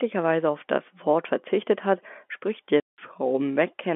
freundlicherweise auf das Wort verzichtet hat, spricht jetzt Frau McKenna.